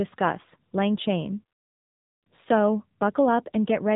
discuss, LangChain. So, buckle up and get ready